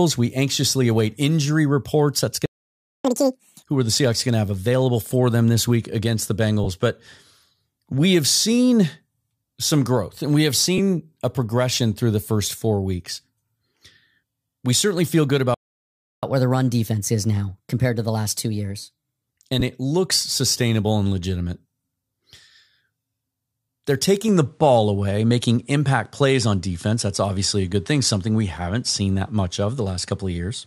We anxiously await injury reports. That's going to be key. Who are the Seahawks going to have available for them this week against the Bengals? But we have seen some growth and we have seen a progression through the first four weeks we certainly feel good about where the run defense is now compared to the last two years. And it looks sustainable and legitimate. They're taking the ball away, making impact plays on defense. That's obviously a good thing, something we haven't seen that much of the last couple of years.